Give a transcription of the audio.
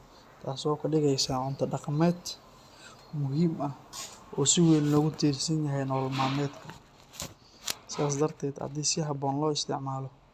taasoo ka dhigaysa cunto dhaqameed muhiim ah oo si weyn loogu tiirsan yahay nolol maalmeedka. Sidaas darteed, haddii si habboon loo isticmaalo,